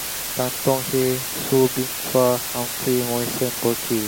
Tan Tong Hye Soo Bin Chua Humphrey Morrison Burkill